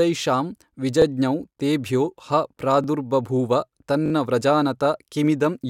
ತದ್ಧೈಷಾಂ ವಿಜಜ್ಞೌ ತೇಭ್ಯೋ ಹ ಪ್ರಾದುರ್ಬಭೂವ ತನ್ನ ವ್ರಜಾನತ ಕಿಮಿದಂ